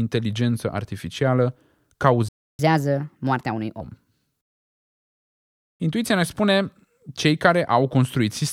inteligență artificială cauzează moartea unui om? Intuiția ne spune cei care au construit